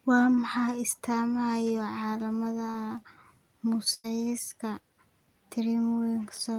Waa maxay astaamaha iyo calaamadaha mosaicka trisomy